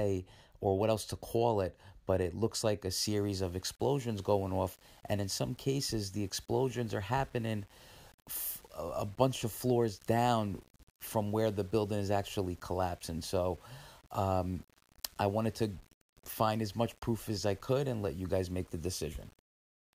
or what else to call it, but it looks like a series of explosions going off. And in some cases, the explosions are happening a bunch of floors down from where the building is actually collapsing. So um, I wanted to find as much proof as I could and let you guys make the decision.